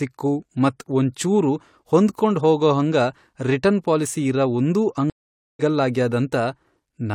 ಸಿಕ್ಕು ಮತ್ ಒಂಚೂರು ಹೊಂದ್ಕೊಂಡ್ ಹೋಗಹಂಗ ರಿಟರ್ನ್ ಪಾಲಸಿ ಇರ ಒಂದೂ ಅಂಗ್ಡಿ ಸಿಗಲ್ಲಾಗ್ಯಾದಂತ